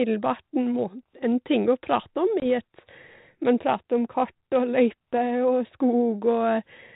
umiddelbart en må en ting å prate om i at man prater om kart og løyper og skog